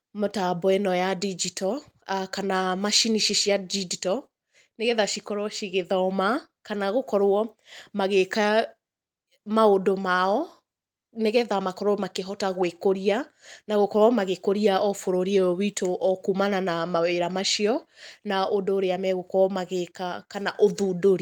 mĩtambo ĩno ya digital, kana macini ici cia digital, nĩgetha cikorũo cigĩthoma, kana gũkorũo magĩka maũndũ mao, nĩgetha makorwo makĩhota gwĩkũria, na gũkorũo magĩkũria o bũrũri ũyũ witũ o kumana na mawĩra macio, na ũndũ ũrĩa magũkorwo magĩka kana ũthundũri.